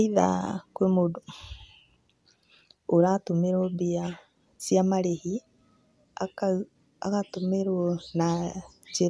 Either kwĩ mũndũ ũratũmĩrwo mbia cia marĩhi agatũmĩrwo na njĩra